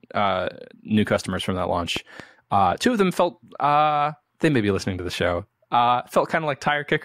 uh, new customers from that launch. Uh, two of them felt uh, they may be listening to the show. Uh, felt kind of like tire